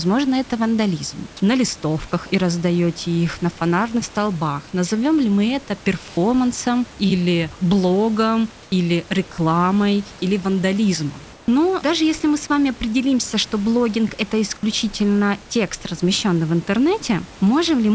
возможно, это вандализм. На листовках и раздаете их, на фонарных столбах. Назовем ли мы это перформансом или блогом, или рекламой, или вандализмом? Но даже если мы с вами определимся, что блогинг это исключительно текст, размещенный в интернете, можем ли